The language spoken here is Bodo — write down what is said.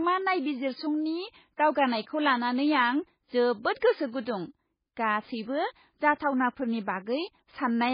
नायबिजिरसंनि दावगानायखौ लानानै आं जोबोद गोसो गुदुं। गासैबो जाथावनाफोरनि बागै साननाया